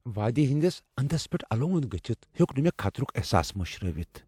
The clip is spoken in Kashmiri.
وادی ہندِس اندس پیٹھ الہو٘ند گژھِتھ ہیو٘ك نہٕ مے٘ خطرٗك احساس مشرٲوِتھ ۔